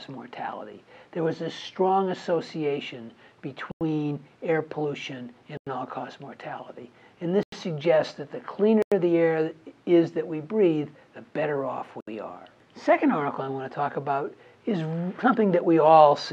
mortality. There was a strong association between air pollution and all cause mortality. And this suggests that the cleaner the air is that we breathe, the better off we are. Second article I want to talk about is something that we all